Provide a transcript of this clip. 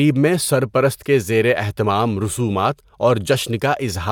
میں سرپرست کے زیر اہتمام رسومات اور جشن کا اظہار